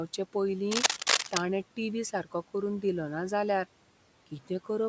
जावचेपयलीं ताणे टीव्ही सारको करून दिलोना जाल्यार कितें करप